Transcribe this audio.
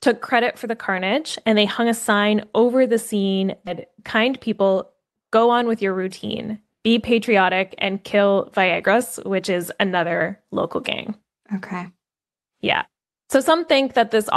took credit for the carnage and they hung a sign over the scene read, Kind people, go on with your routine, be patriotic, and kill Viagras, which is another local gang. Okay. Yeah. So, some think that this